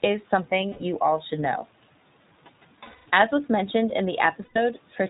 is something you all should know. As was mentioned in the episode for